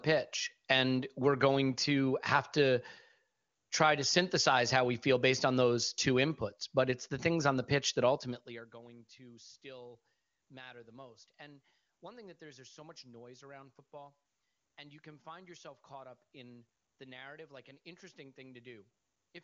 pitch, and we're going to have to try to synthesize how we feel based on those two inputs. But it's the things on the pitch that ultimately are going to still matter the most. And one thing that there's there's so much noise around football, and you can find yourself caught up in the narrative. Like an interesting thing to do, if